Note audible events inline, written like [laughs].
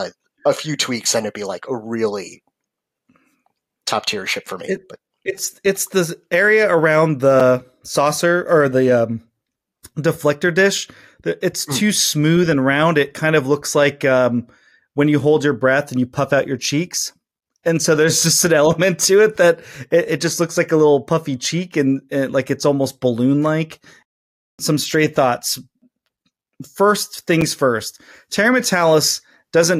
a few tweaks and it'd be like a really top tier ship for me. It, but it's it's the area around the saucer or the um, deflector dish. It's hmm. too mm. smooth and round. It kind of looks like um, when you hold your breath and you puff out your cheeks. And so there's [laughs] just an element to it that it, it just looks like a little puffy cheek and, and like it's almost balloon like. Some stray thoughts. First things first, Terry Matalas doesn't